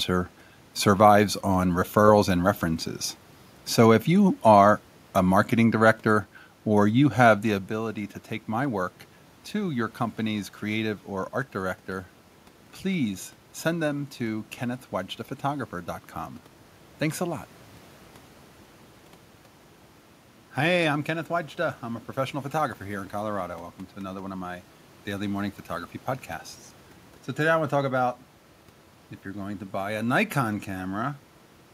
survives on referrals and references. So if you are a marketing director or you have the ability to take my work to your company's creative or art director, please send them to kennethwajdaphotographer.com. Thanks a lot. Hey, I'm Kenneth Wajda. I'm a professional photographer here in Colorado. Welcome to another one of my daily morning photography podcasts. So today I want to talk about if you're going to buy a Nikon camera.